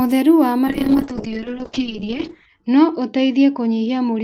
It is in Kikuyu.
ũtheru wa marĩa matuthiũrũrũkĩirie no ũteithie kũnyihia mũrimũ